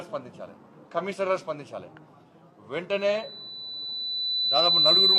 స్పందించాలి కమిషనర్ స్పందించాలి వెంటనే దాదాపు నలుగురు